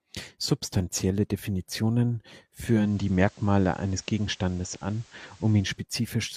Substantielle Definitionen führen die Merkmale eines Gegenstandes an, um ihn spezifisch